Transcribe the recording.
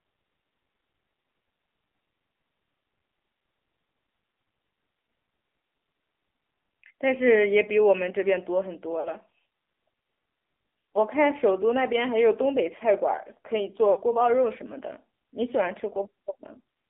但是也比我们这边多很多了。我看首都那边还有东北菜馆儿可以做锅包肉什么的。你喜欢吃锅包肉吗？